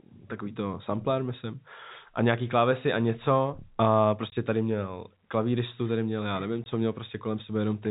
takový to sampler, myslím, a nějaký klávesy a něco a prostě tady měl klavíristu, tady měl, já nevím, co měl prostě kolem sebe jenom